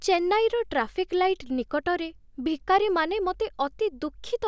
ଚେନ୍ନାଇର traffic light ନିକଟରେ ଭିକାରୀମାନେ ମୋତେ ଅତି ଦୁଃଖିତ